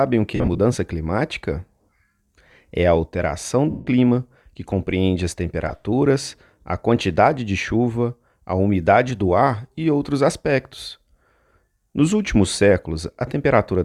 sabem o que é mudança climática? É a alteração do clima que compreende as temperaturas, a quantidade de chuva, a umidade do ar e outros aspectos. Nos últimos séculos, a temperatura